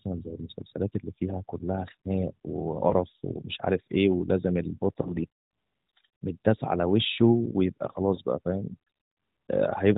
مثلا زي المسلسلات اللي فيها كلها خناق وقرف ومش عارف إيه ولازم البطل متداس على وشه ويبقى خلاص بقى فاهم آه، هيبقى